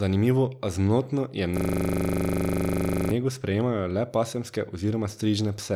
Zanimivo, a zmotno je nego sprejemajo le pasemske oziroma strižne pse.